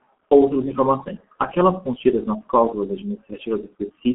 Outras informações: aquelas contidas nas cláusulas administrativas específicas